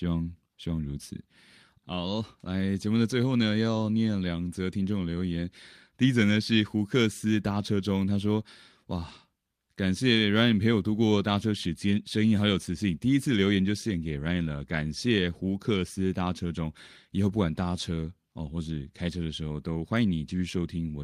望，希望如此。好，来，节目的最后呢，要念两则听众留言。第一则呢是胡克斯搭车中，他说：“哇！”感谢 Ryan 陪我度过搭车时间，声音好有磁性。第一次留言就献给 Ryan 了，感谢胡克斯搭车中，以后不管搭车哦，或是开车的时候，都欢迎你继续收听我